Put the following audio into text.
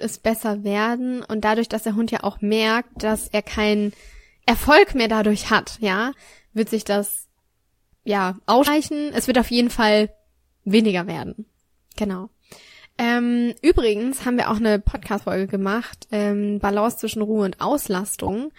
es besser werden und dadurch, dass der Hund ja auch merkt, dass er keinen Erfolg mehr dadurch hat, ja, wird sich das ja ausschleichen. Es wird auf jeden Fall weniger werden. Genau. Ähm, übrigens haben wir auch eine Podcast-Folge gemacht, ähm, Balance zwischen Ruhe und Auslastung.